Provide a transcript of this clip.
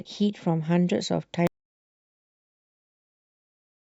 heat from hundreds of tiny